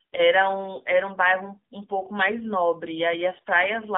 Era um, era um bairro um um pouco mais nobre. E aí as praias lá